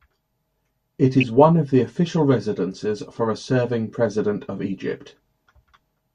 It is one of the official residences for a serving President of Egypt.